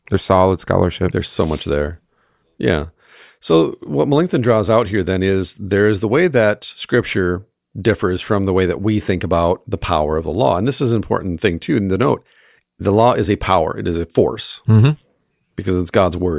they're solid scholarship. There's so much there. Yeah. So what Melanchthon draws out here then is there is the way that Scripture differs from the way that we think about the power of the law, and this is an important thing too to note the law is a power, it is a force mm-hmm. because it's God's word.